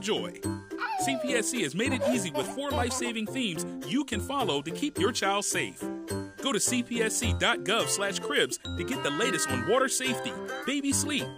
joy. CPSC has made it easy with four life saving themes you can follow to keep your child safe. Go to cpsc.gov slash cribs to get the latest on water safety, baby sleep,